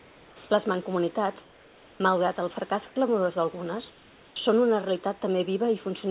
Les mancomunitats, malgrat el fracàs clamorós d'algunes, són una realitat també viva i funcional